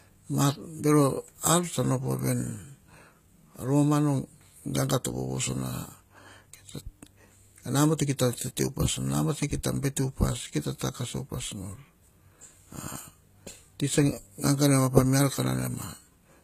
bero ar tsa op wa veni romana ganga to vovoso na. Nambana kia ta tete upas nor, bete upas, takasa upas nor, ti tsa ganga pa mia ar.